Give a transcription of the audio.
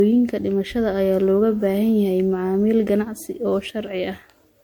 dhimashada ayaa looga baahan yahay macaamil ganacsi oo sharci ah.